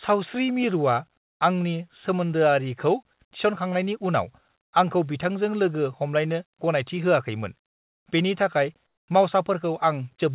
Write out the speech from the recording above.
सावस्रि मिरुआ आंनि सोमोन्दोआरिखौ थिसनखांनायनि उनाव आंखौ बिथांजों लोगो हमलायनो गनायथि होआखैमोन। बेनि थाखाय मावसाफोरखौ आं जोबोद